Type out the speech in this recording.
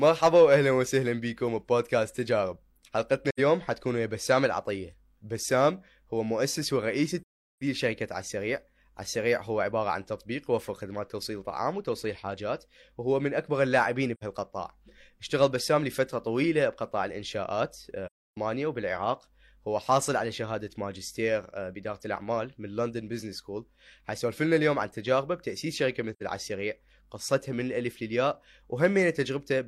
مرحبا واهلا وسهلا بكم ببودكاست تجارب حلقتنا اليوم حتكون ويا بسام العطيه بسام هو مؤسس ورئيس التنفيذي لشركه على السريع على السريع هو عباره عن تطبيق يوفر خدمات توصيل طعام وتوصيل حاجات وهو من اكبر اللاعبين بهالقطاع اشتغل بسام لفتره طويله بقطاع الانشاءات آه، بالمانيا وبالعراق هو حاصل على شهادة ماجستير آه، بإدارة الأعمال من لندن بزنس سكول حيسولف لنا اليوم عن تجاربه بتأسيس شركة مثل على السريع قصتها من الألف للياء وهمينة تجربته